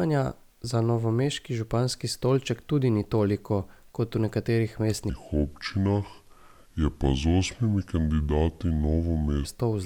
za novomeški županski stolček tudi ni toliko, kot v nekaterih mestnih občinah, je pa z osmimi kandidati Novo mesto v